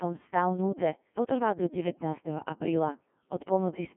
stav núdze. Potrvá do 19. apríla. Od polnoci